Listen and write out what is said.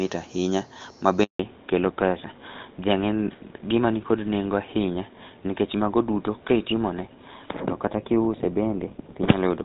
ahinya ma bende kelo pesa, dhiang' en gima nikod nengo ahinya nikech mago duto ka itimone to kata kiuse bende to inyaloyudo